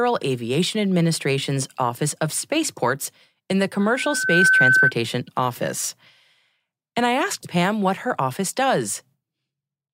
Aviation Administration's Office of Spaceports in the Commercial Space Transportation Office. And I asked Pam what her office does.